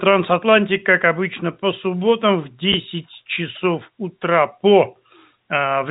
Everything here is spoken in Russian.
Трансатлантик, как обычно, по субботам в 10 часов утра по э,